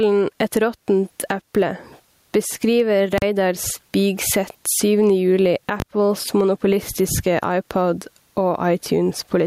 "Et råttent eple" beskriver Reidar Spigseth 7. juli Apples monopolistiske iPod- og iTunes-politikk.